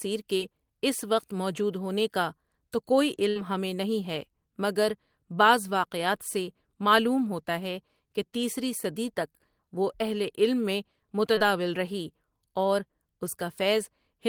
تفسیر کے اس وقت موجود ہونے کا توکوئی علم ہمیں نہیں ہے مگربعض واقعات سے معلوم ہوتا ہے کہ تیسری صدی تک وہ اہلِ علم میں متداول رہی اور اس کا فیض